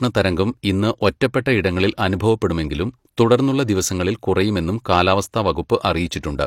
ഉഷ്ണതരംഗം ഇന്ന് ഒറ്റപ്പെട്ട ഇടങ്ങളിൽ അുഭവപ്പെടുമെങ്കിലും തുടർന്നുള്ള ദിവസങ്ങളിൽ കുറയുമെന്നും കാലാവസ്ഥാ വകുപ്പ് അറിയിച്ചിട്ടുണ്ട്.